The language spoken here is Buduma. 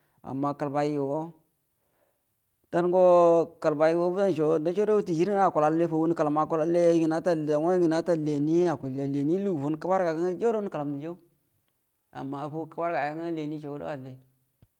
amana kəlbai yugo dango kəlbaigo dasho adashode ti suruu nga akulalle fogu nakulam akulalle ai ngə nata dau nga ngə nata leui akulya yeni lugu feu kəbarga nga leui akulya yeni lugu fən kəbarga nga leui jaurə fəu nukulan ndə jau amma fagu kəbanga yanga leui shodo alli